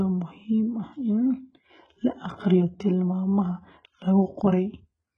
muhiim ah in la akhriyo tilmaamaha lagu qoray